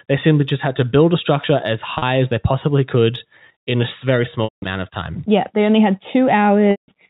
They simply just had to build a structure as high as they possibly could in a very small amount of time. Yeah, they only had two hours.